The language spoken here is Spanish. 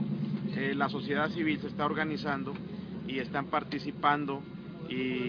eh, la sociedad civil se está organizando y están participando y